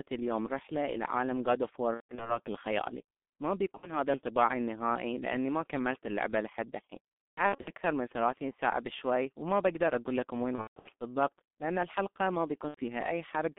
اليوم رحلة إلى عالم God of War Ragnarok الخيالي ما بيكون هذا انطباعي النهائي لأني ما كملت اللعبة لحد الحين لعبت أكثر من 30 ساعة بشوي وما بقدر أقول لكم وين وصلت بالضبط لأن الحلقة ما بيكون فيها أي حرق